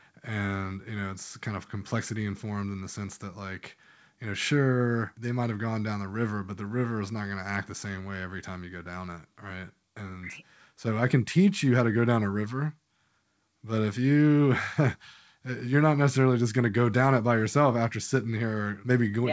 And, you know, it's kind of complexity informed in the sense that, like, you know, sure, they might have gone down the river, but the river is not going to act the same way every time you go down it, right? And so I can teach you how to go down a river, but if you Uh, you're not necessarily just going to go down it by yourself after sitting here, maybe go, yeah.